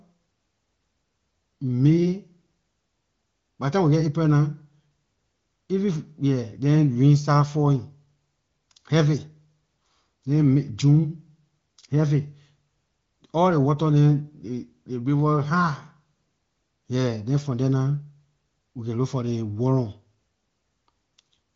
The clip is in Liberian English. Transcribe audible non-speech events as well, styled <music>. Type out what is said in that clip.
may, by ley time we geh in april nah <hesitation> then rain start falling heavy, then june, heavy, all ley water dem ley river high, yeah, from there nah we can look for ley worm.